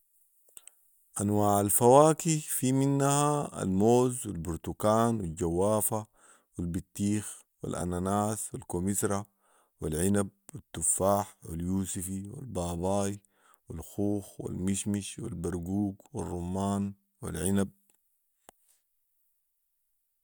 انواع الفواكه في منها الموز و البرتكان والجوافه والبطيخ والانناس والكمثري والعنب والتفاح واليوسفي و الباباي والخوخ والمشمش والبرقوق والرمان و العنب